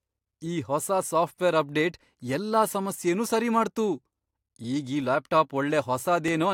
ಈ ಹೊಸ software update ಎಲ್ಲಾ ಸಮಸ್ಯೆನೂ ಸರಿ ಮಾಡ್ತು. ಈಗ್ ಈ ಲ್ಯಾಪ್ಟಾಪ್ ಒಳ್ಳೆ ಹೊಸಾದೇನೋ